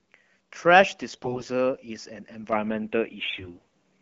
thrash disposal is an environmental issue